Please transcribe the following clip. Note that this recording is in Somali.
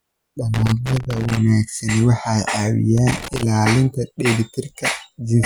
Dalagyada wanaagsani waxay caawiyaan ilaalinta dheelitirka